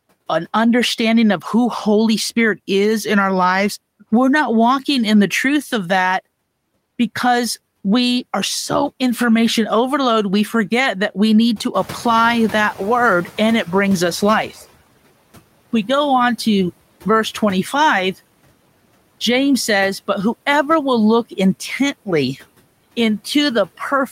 an understanding of who Holy Spirit is in our lives, we're not walking in the truth of that because we are so information overload, we forget that we need to apply that word and it brings us life. If we go on to verse 25, James says, But whoever will look intently into the perfect